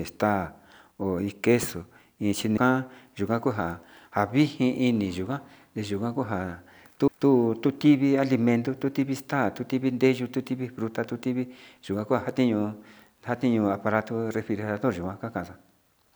esta ha o iin queso iin xhikuan kan yuu ka'a kuan aviji ini yukuan neyuu kuan kua tuu kivi alimento, tuu tivi xa'a tuu tivi reyu tuu tivi fruta tuu tivi chua kua njenio njatio aparato refrijerador yikuan kakxa.